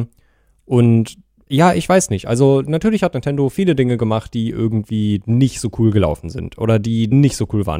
und ja, ich weiß nicht. Also natürlich hat Nintendo viele Dinge gemacht, die irgendwie nicht so cool gelaufen sind oder die nicht so cool waren.